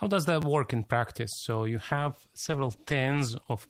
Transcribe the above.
How does that work in practice? So you have several tens of